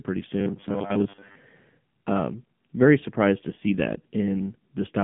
pretty soon. So I was um, very surprised to see that in the style